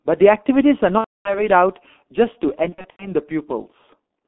but the activities are not out just to entertain the pupils